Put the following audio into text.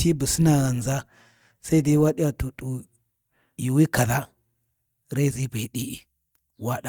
ti bu sina ghanʒa, sai dai waɗi to ɗu yuuwi kaza reʒi be ɗi’i, wa ɗa